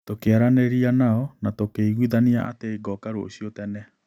Tũkĩaranĩria nao, na tũkĩiguithania atĩ ngũũka rũciũ tene.